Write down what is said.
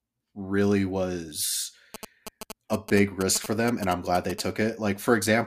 really was a big risk for them and I'm glad they took it. Like for example,